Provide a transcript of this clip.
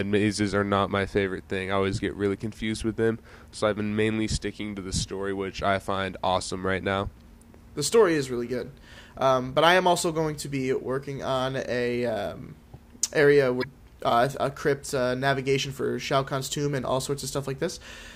mazes are not my favorite thing. I always get really confused with them. So I've been mainly sticking to the story, which I find awesome right now. The story is really good. Um, but I am also going to be working on a um, area where uh, a crypt uh, navigation for Shao Kahn's tomb and all sorts of stuff like this.